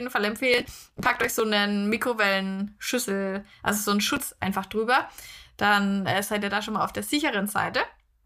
jeden Fall empfehlen, packt euch so einen Mikrowellenschüssel, also so einen Schutz einfach drüber. Dann äh, seid ihr da schon mal auf der sicheren Seite.